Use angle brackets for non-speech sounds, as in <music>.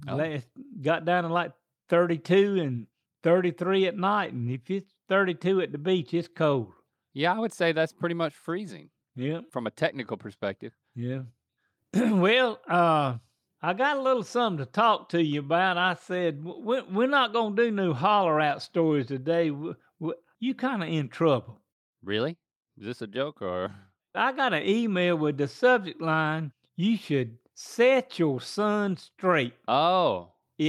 oh. got down to like 32 and 33 at night, and if it's 32 at the beach, it's cold. Yeah, I would say that's pretty much freezing. Yeah, from a technical perspective. Yeah. <clears throat> well, uh, I got a little something to talk to you about. I said, we're not going to do new holler out stories today you kind of in trouble. Really? Is this a joke or? I got an email with the subject line, you should set your son straight. Oh. It